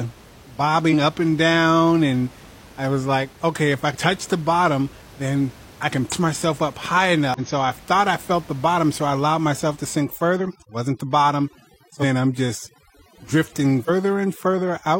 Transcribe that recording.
bobbing up and down. And I was like, okay, if I touch the bottom, then I can myself up high enough. And so I thought I felt the bottom. So I allowed myself to sink further. Wasn't the bottom. So then I'm just drifting further and further out